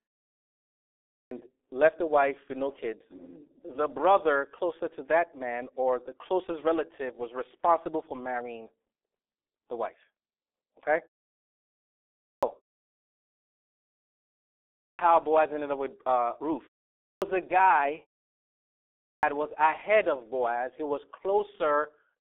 and left a wife with no kids, the brother closer to that man or the closest relative was responsible for marrying the wife. Okay? So how Boaz ended up with uh, Ruth. was a guy that was ahead of Boaz. He was closer